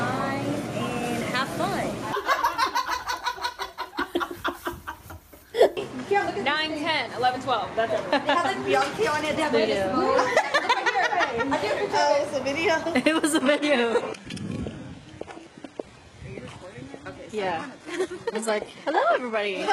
mind and have fun. 9, 10, 11, 12. That's it. They have like Bianchi on it. They have like a I do have to it was a video. It was a video. Are you recording right now? Okay, so yeah. I was like, hello everybody.